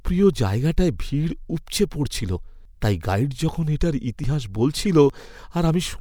জায়গাটায় ভিড় উপচে পড়ছিল, তাই গাইড যখন এটার ইতিহাস বলছিল আর আমি